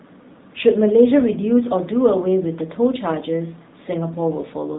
should Malaysia reduce or do away with the toll charges Singapore will follow